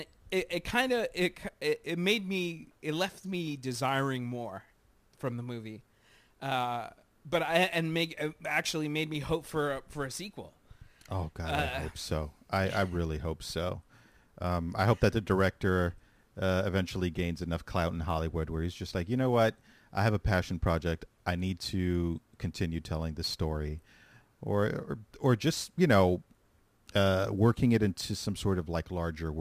it, it kind of it, it made me it left me desiring more from the movie, uh, but I and make uh, actually made me hope for a, for a sequel. Oh God, uh, I hope so. I, I really hope so. Um, I hope that the director uh, eventually gains enough clout in Hollywood where he's just like, you know what, I have a passion project. I need to continue telling this story, or or, or just you know uh, working it into some sort of like larger